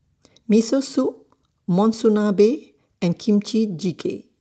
Miso Soup Monsunabe and Kimchi Jjigae